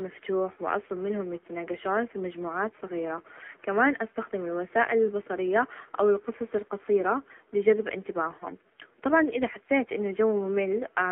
مفتوح، وأطلب منهم يتناقشون في مجموعات صغيرة، كمان استخدم الوسائل البصرية، أو القصص القصيرة لجذب انتباههم، طبعًا إذا حسيت إن الجو ممل